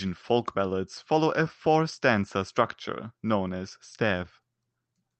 folk ballads follow a four-stanza structure known as stev.